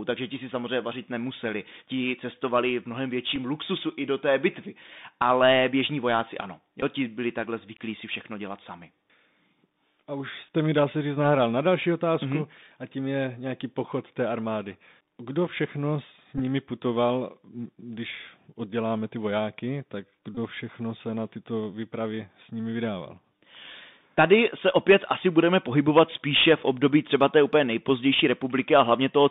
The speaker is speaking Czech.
takže ti si samozřejmě vařit nemuseli. Ti cestovali v mnohem větším luxusu i do té bitvy, ale běžní vojáci ano, jo, ti byli takhle zvyklí si všechno dělat sami. A už jste mi, dá se říct, nahrál na další otázku mm-hmm. a tím je nějaký pochod té armády. Kdo všechno s nimi putoval, když odděláme ty vojáky, tak kdo všechno se na tyto výpravy s nimi vydával? Tady se opět asi budeme pohybovat spíše v období třeba té úplně nejpozdější republiky a hlavně toho